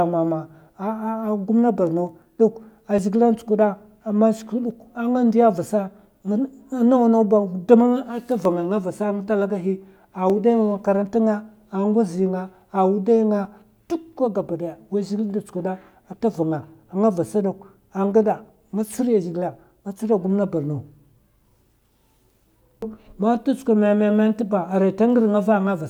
damama a gumna borno dok a zhègila tsukwana ama skwi buk a nga ndiya vasa, a nawa nawa ba gudam ta vanga nga vasa ng talagahi. a wudai nga t'makaranta nga, a ngozi nga, a wudai nga dukka gaba daya. wai zhègil da tsukwada ata vanga vasa dok a nga gada nga tsiriya zhègila, nga tsiriya gomna borno. Mata tsukwa mèmmèm tba, arai ta ngir va nga